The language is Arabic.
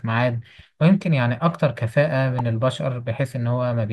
في ميعاد ويمكن يعني اكتر كفاءة من البشر بحيث ان هو ما